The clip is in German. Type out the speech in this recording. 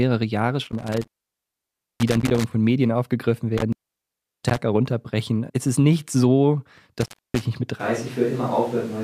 mehrere Jahre von Medien aufgegriffen werden, stärker runterbrechen. Es ist nicht so, tatsächlich mit 30 für immer aufhört, neue